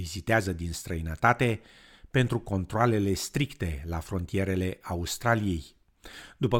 vizitează din străinătate pentru controlele stricte la frontierele Australiei. După